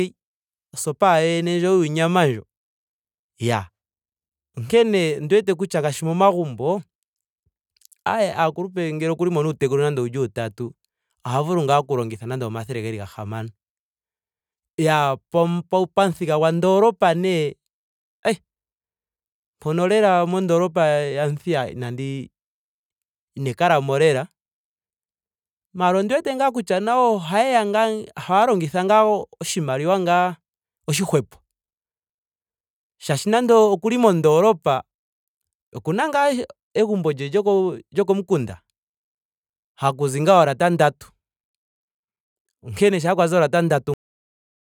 ngeyi. osopa yoyene yuunyama ndjo. iya. Onkene ondi wete kutya ngaashi momagumbo aaye aakulupe ngele okuli mo naatekulu yeli nenge yatatu oha vulu ngaa oku longitha nando omathele gahamano. Iyaa po- pamuthika gwandoolopa nee ai mpono lela mondoolopa ya omuthiya inandi ine kalamo lela. maara ondi wete ngee kutya nayo ohayeya ngaa ohaa longitha ngaa oshimaliwa ngaa ooshihwepo. Shaashi nando okuli mondoolopa. okuna egumbo lye lyo- lyokomukunda. Haku zi ngaa oolata ndatu. onkene shampa kwazi oolata ndatu